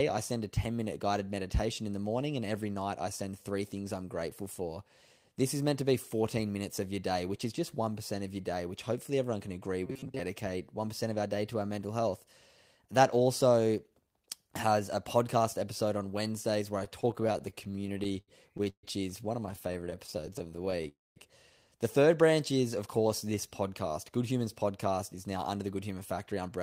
I send a 10 minute guided meditation in the morning, and every night I send three things I'm grateful for. This is meant to be 14 minutes of your day, which is just 1% of your day, which hopefully everyone can agree we can dedicate 1% of our day to our mental health. That also has a podcast episode on Wednesdays where I talk about the community, which is one of my favorite episodes of the week. The third branch is, of course, this podcast. Good Humans Podcast is now under the Good Human Factory umbrella,